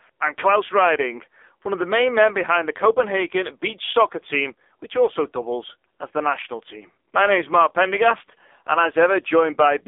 and Klaus Riding, one of the main men behind the Copenhagen beach soccer team, which also doubles as the national team. My name is Mark Pendergast, and as ever, joined by